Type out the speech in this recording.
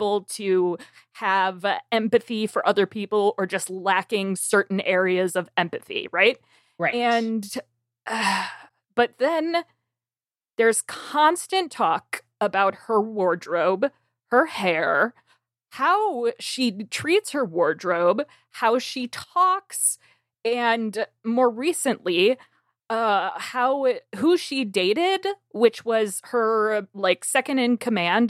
to have empathy for other people or just lacking certain areas of empathy, right? Right. And, uh, but then there's constant talk about her wardrobe, her hair, how she treats her wardrobe, how she talks, and more recently, uh, how who she dated, which was her like second in command,